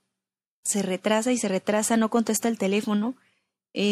se retrasa y se retrasa, no contesta el teléfono.